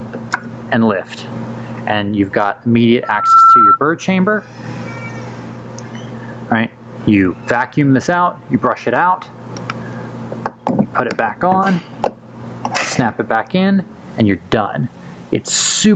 and lift. And you've got immediate access to your burr chamber right? You vacuum this out, you brush it out, you put it back on, snap it back in, and you're done. It's super